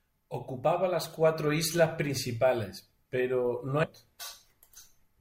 Ocupaba las cuatro islas principales pero no hay